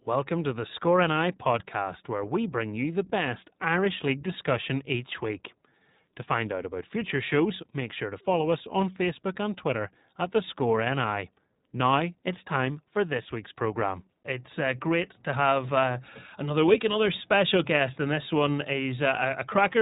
Welcome to the Score NI podcast, where we bring you the best Irish League discussion each week. To find out about future shows, make sure to follow us on Facebook and Twitter at the Score NI. Now it's time for this week's programme. It's uh, great to have uh, another week, another special guest, and this one is uh, a cracker